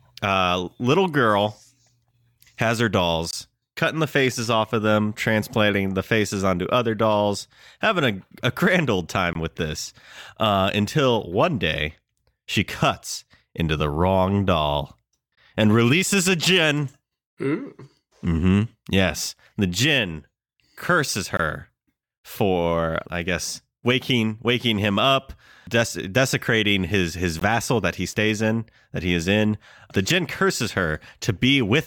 Uh, little girl has her dolls cutting the faces off of them, transplanting the faces onto other dolls, having a, a grand old time with this uh, until one day she cuts into the wrong doll and releases a djinn. Mm. hmm mm-hmm. Yes. The djinn curses her for, I guess, waking waking him up, des- desecrating his his vassal that he stays in, that he is in. The djinn curses her to be